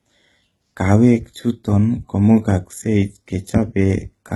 Kaweek chutok komukaksei kechapee